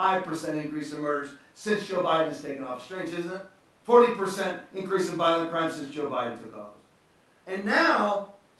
25% increase in murders since Joe Biden has taken office. Strange, isn't it? 40% increase in violent crime since Joe Biden took office. And now,